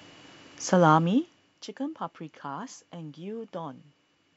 Salami Chicken Paprikas and Gyudon